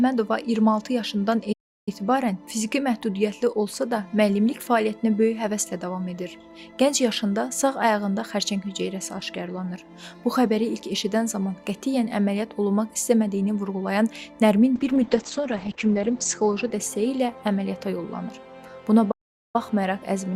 Əhmədova 26 yaşından etibarən fiziki məhdudiyyətli olsa da, müəllimlik fəaliyyətinə böyük həvəslə davam edir. Gənc yaşında sağ ayağında xərçəng hüceyrəsi aşkarlanır. Bu xəbəri ilk eşidən zaman qətiyyən əməliyyat olunmaq istəmədiyini vurğulayan Nərmin bir müddət sonra həkimlərin psixoloji dəstəyi ilə əməliyyata yollanır. Buna baxmayaraq əzmini